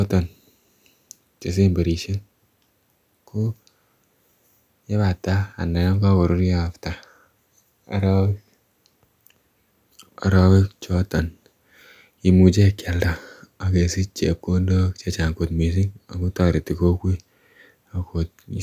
choton chesemberisie ko yebata anan yon kokorurio after arowek arowek choton kimuche kialda akesich chepkondok chechang kot misssing ako toreti kokwet akot